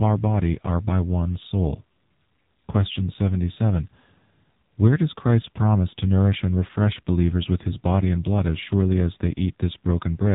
our body are by one soul. Question 77. Where does Christ promise to nourish and refresh believers with his body and blood as surely as they eat this broken bread